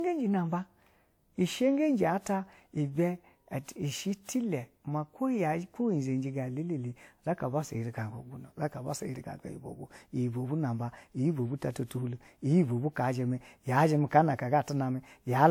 tu na ba ɛ shogo ata ibe shi tile ma lwo unyizo jii gana ɛlɛlɛ zha ka bu bassa ɛri ganga iyi obovwo bu, iyi obovwo ka zheme ya lame ka na ko ga